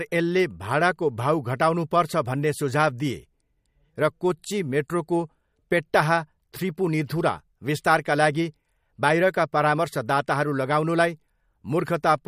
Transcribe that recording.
भाडाको भाउ घटाउनुपर्छ भन्ने सुझाउ दिए र कोच्ची मेट्रोको पेट्टाह थ्रिपुनिथुरा विस्तारका लागि बाहिरका परामर्शदाताहरू लगाउनुलाई 'मूर्खतापूर्ण